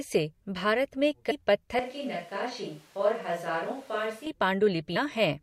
की भारत में कई पत्थर की नक्काशी और हज़ारों फ़ारसी पांडुलिपियाँ हैं।